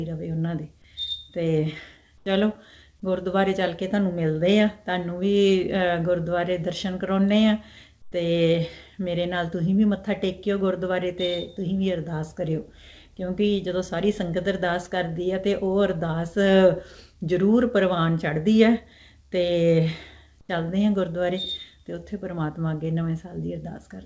ਰਵੇ ਉਹਨਾਂ ਦੇ ਤੇ ਚਲੋ ਗੁਰਦੁਆਰੇ ਚੱਲ ਕੇ ਤੁਹਾਨੂੰ ਮਿਲਦੇ ਆ ਤੁਹਾਨੂੰ ਵੀ ਗੁਰਦੁਆਰੇ ਦਰਸ਼ਨ ਕਰਾਉਣੇ ਆ ਤੇ ਮੇਰੇ ਨਾਲ ਤੁਸੀਂ ਵੀ ਮੱਥਾ ਟੇਕਿਓ ਗੁਰਦੁਆਰੇ ਤੇ ਤੁਸੀਂ ਵੀ ਅਰਦਾਸ ਕਰਿਓ ਕਿਉਂਕਿ ਜਦੋਂ ਸਾਰੀ ਸੰਗਤ ਅਰਦਾਸ ਕਰਦੀ ਆ ਤੇ ਉਹ ਅਰਦਾਸ ਜ਼ਰੂਰ ਪ੍ਰਵਾਨ ਚੜਦੀ ਆ ਤੇ ਚੱਲਦੇ ਆ ਗੁਰਦੁਆਰੇ ਤੇ ਉੱਥੇ ਪਰਮਾਤਮਾ ਅੱਗੇ ਨਵੇਂ ਸਾਲ ਦੀ ਅਰਦਾਸ